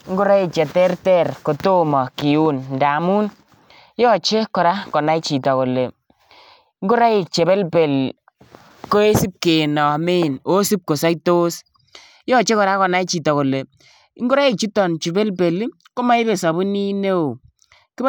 ing'oroik cheterter kotomo kiun ndamun yoche kora konai chito kole ng'roik chebelbel kosipkinomen oo sip kosoitos, yoche konai chito konai kole ichechuton chuu belbel komoibe sobunit neo,